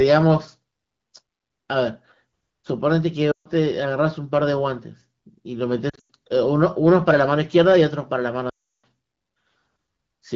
digamos, a ver. Suponete que te agarrás un par de guantes y lo metes, uno, unos para la mano izquierda y otros para la mano Sí,